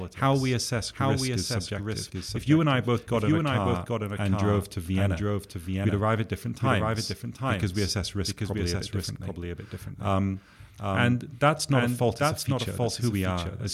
politics. How we assess risk is subjective. If you and I both got in a car and drove to Vienna, we'd arrive at different times because we assess risk probably a bit differently. Um, and that's not a fault, it's a feature. That's